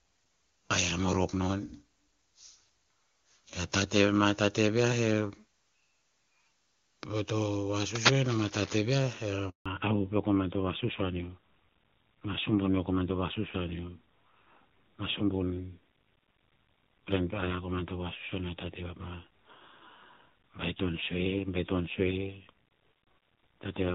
ayia morok non. Ok tate, ma tate viah e eo to vasus o in ama tate viah, ma avu peo koman to vasus o aneo. Ma subu neo koman to vasus o aneo. Ma subun, ren pe ayiak koman to vasus o aneo a tate vapa, baiton sue, baiton sue. Tate